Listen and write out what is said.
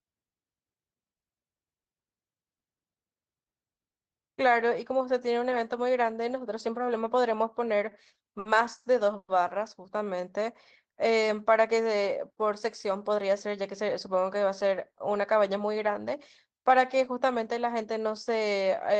Claro, y como usted tiene un evento muy grande, nosotros sin problema podremos poner más de dos barras justamente eh, para que se- por sección podría ser, ya que se, supongo que va a ser una cabaña muy grande, para que justamente la gente no se